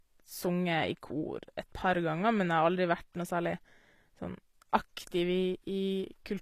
sunget i kor et par ganger, men jeg har aldri vært noe særlig sånn aktiv i i